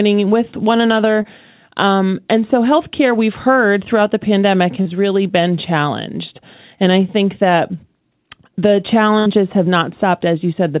joining with one another. Um, and so, healthcare, we've heard throughout the pandemic, has really been challenged. And I think that the challenges have not stopped. As you said, the